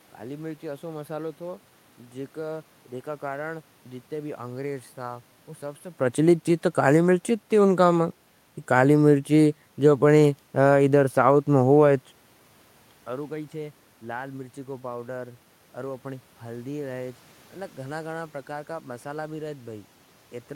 काली मिर्ची असों मसालो थो, जिक देका कारण जित्ते भी अंग्रेज था, वो सबसे प्रचलीची तो काली मिर्ची थी उनका में। काली मिर्ची जो अपनी इदर साऊथ में हुआ हजच, अरु कही छे लाल मिर्ची को पाउडर, अरु अपनी हल्दी रहेच और गना गना प्रकार का मसाला भी रहेच भाई। एतरो